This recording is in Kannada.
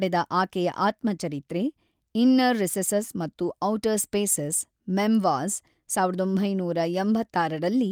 ಪಡೆದ ಆಕೆಯ ಆತ್ಮಚರಿತ್ರೆ, ಇನ್ನರ್ ರಿಸೆಸಸ್ ಮತ್ತು ಔಟರ್ ಸ್ಪೇಸಸ್: ಮೆಮ್ವಾಜ಼್, ಸಾವಿರದ ಒಂಬೈನೂರ ಎಂಬತ್ತಾರರಲ್ಲಿ